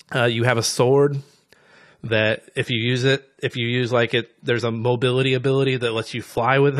Uh, you have a sword that if you use it, if you use like it, there's a mobility ability that lets you fly with